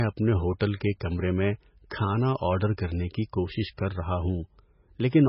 اپنے ہوٹل کے کمرے میں کھانا آرڈر کرنے کی کوشش کر رہا ہوں لیکن